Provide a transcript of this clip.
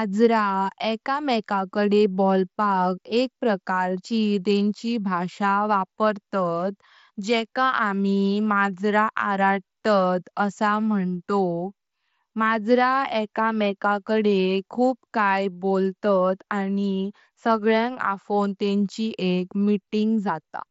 मांजरा एका मेंका कडे बोलपाक एक प्रकारची तेंची भाषा वापरतात जेका आमी मांजरा अड्रातत असा मंतोव। मांजरा एका मेंकाडे खूप काय बोलतात आणि सगळ्यांग आफों तेंची एक मिटिंग जाता।